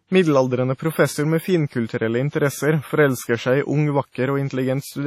Middelaldrende professor med finkulturelle interesser forelsker seg i ung vakker og intelligent